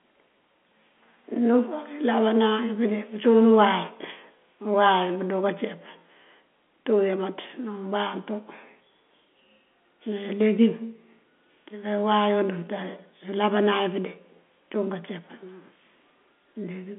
Ngëënko këëlábana bëënjak cuwun uway, uway kúundoo káceep. Kunţú uyámënţ ní umbantú, ní elegum. Këënjá uwayund nţári, und lábaana pënde cíiwun káceep.